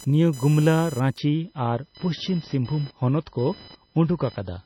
ᱱᱤᱭᱟᱹ ᱜᱩᱢᱚᱞᱟ, ᱨᱟᱸᱪᱤ ᱟᱨ ᱯᱩᱪᱷᱤᱢ ᱥᱤᱝᱵᱷᱩᱢ ᱦᱚᱱᱚᱛ ᱠᱚ ᱩᱰᱩᱠ ᱟᱠᱟᱫᱟ᱾